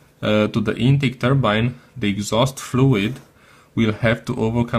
uh, to the intake turbine, the exhaust fluid we'll have to overcome